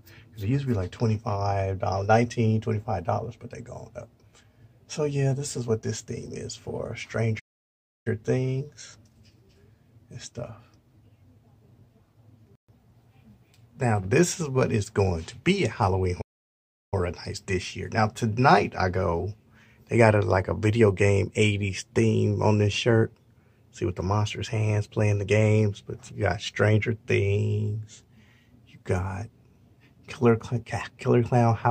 Because it used to be like $25, $19, $25, but they're going up. So yeah, this is what this theme is for Stranger Things and stuff. Now, this is what is going to be at Halloween Horror Nights this year. Now, tonight I go, they got a, like a video game 80s theme on this shirt see what the monster's hands playing the games, but you got Stranger Things, you got Killer Killer Clown